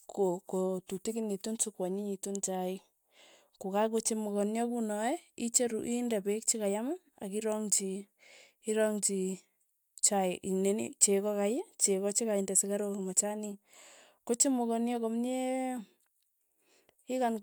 ko ko tutikinikitu sokwanyinyitu chaik, ko kakochamukania kunoe, icheru indde peek chekayam akirongnchi irongchi chai ii nini cheko kei, cheko chakainde sukaruk ak machanik, kochemukonio komie, ikany